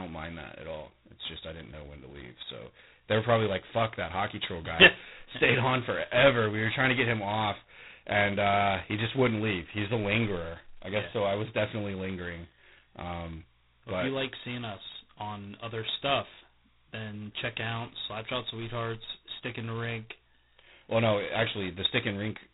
don't mind that at all. It's just I didn't know when to leave, so they were probably like, "Fuck that hockey troll guy." Stayed on forever. We were trying to get him off, and uh, he just wouldn't leave. He's a lingerer, I guess. Yeah. So I was definitely lingering. Um, well, but... If you like seeing us on other stuff, then check out Slapshot Sweethearts, Stick and Rink. Well, oh, no, actually, the Stick and Rink